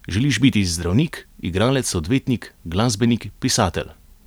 Želiš biti zdravnik, igralec, odvetnik, glasbenik, pisatelj?